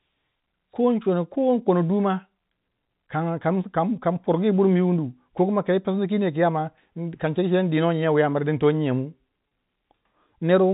ko incuna ko inkono du ma kam pur gi mi wundu ko kan psiu kino yi kiya ma kan cegu ceu in dino nyiya wiya miri dingin to nyiya mu ner wu